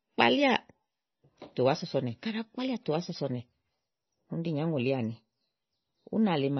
kpalí à te ù wa sɔ sɔ̀ nì ɛ̀, tè ù wá sɔ sɔ̀ nìɛ̀. Úni ɖí ìnyáŋòli ãni ú nà lè